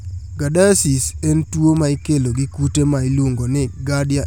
Giardiasis en tuwo ma ikelo gi kute ma iluongo ni Giardia